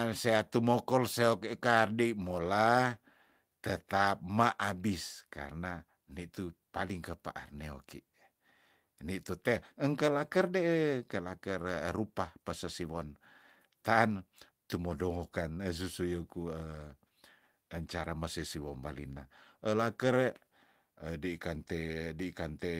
seatu mokol seoki kardei mola tetap ma abis karna nitu paling kepaar neoki nitute engkelake de eh kelaker erupa pesesiwon taan tumodo mokan esusu yoku ancara mese siwom balina ela kere edei kante dei kante